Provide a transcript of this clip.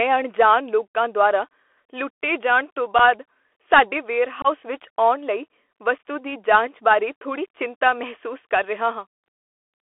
ਮੈਂ ਅਣਜਾਣ ਲੋਕਾਂ ਦੁਆਰਾ ਲੁੱਟੇ ਜਾਣ ਤੋਂ ਬਾਅਦ ਸਾਡੇ ਵੇਅਰਹਾਊਸ ਵਿੱਚ ਆਉਣ ਵਾਲੀ ਵਸਤੂ ਦੀ ਜਾਂਚ ਬਾਰੇ ਥੋੜ੍ਹੀ ਚਿੰਤਾ ਮਹਿਸੂਸ ਕਰ ਰਿਹਾ ਹਾਂ।